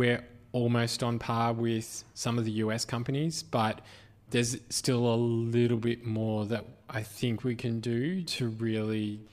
we're almost on par with some of the US companies, but there's still a little bit more that I think we can do to really